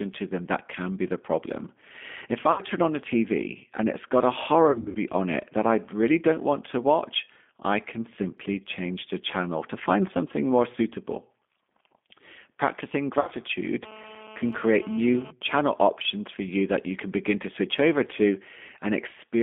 to them that can be the problem. If I turn on a TV and it's got a horror movie on it that I really don't want to watch, I can simply change the channel to find something more suitable. Practicing gratitude can create new channel options for you that you can begin to switch over to and experience